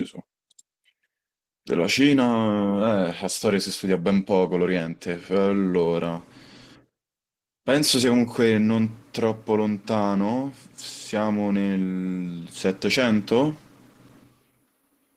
Gesù. Della Cina, eh, la storia si studia ben poco, l'Oriente. Allora, penso sia comunque non troppo lontano. Siamo nel 700?